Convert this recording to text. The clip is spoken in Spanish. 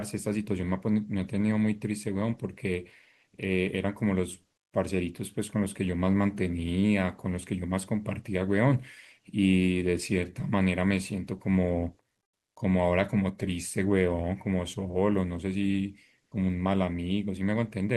esta situación me ha, poni- me ha tenido muy triste, weón, porque eh, eran como los parceritos, pues, con los que yo más mantenía, con los que yo más compartía, weón. Y de cierta manera me siento como, como ahora, como triste, weón, como solo, no sé si como un mal amigo, si me hago entender?